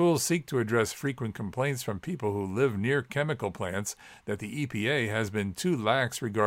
rules seek to address frequent complaints from people who live near chemical plants that the EPA has been too lax regarding